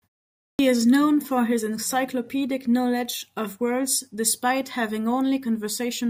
He is known for his encyclopedic knowledge of words despite having only conversational